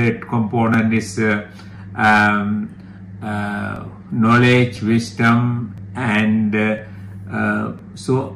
third component is uh, um, uh, knowledge, wisdom, and uh, uh so